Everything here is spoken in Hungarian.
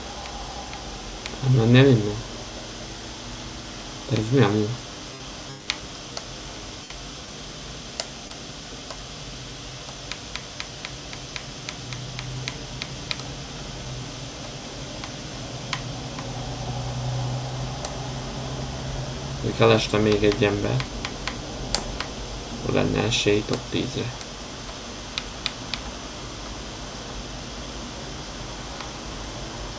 itt elesne még egy ember. Lenne esély top 10-re.